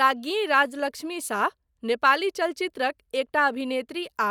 सम्राज्ञी राज्यलक्ष्मी शाह नेपाली चलचित्रक एकटा अभिनेत्री आ